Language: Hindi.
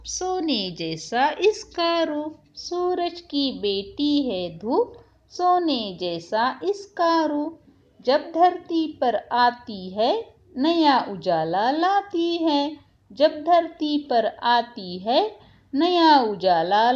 सोने जैसा इसका रूप सूरज की बेटी है धूप सोने जैसा इसका रूप जब धरती पर आती है नया उजाला लाती है जब धरती पर आती है नया उजाला